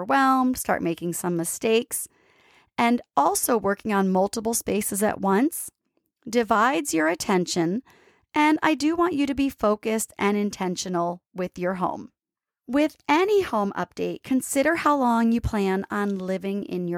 overwhelmed, start making some mistakes. And also working on multiple spaces at once divides your attention and I do want you to be focused and intentional with your home. With any home update, consider how long you plan on living in